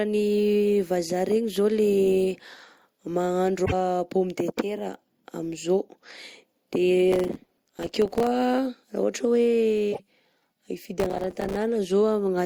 karan'ny vazaha regny zao le mahandro a pomme de terre aminjao, de akeo koà raha ohatra hoe hifidy agnaran-tanana zao agnatiny